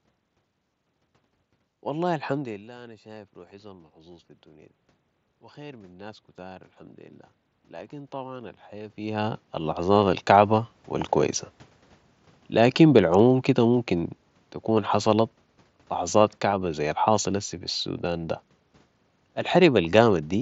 والله الحمد لله انا شايف روحى زول محظوظ في الدنيا دي و اخير من ناس كتار الحمد لله ، لكن طبعا الحياه فيها اللحظات الكعبه و الكويسه ، لكن بالعموم كده ممكن تكون حصلت لحظات كعبه زي الحاصل هسي في السودان ده. الحرب القامت دي